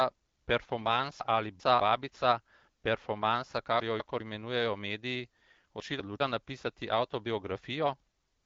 performansa ali babica performansa, kakor jo imenujejo mediji, odločila napisati avtobiografijo?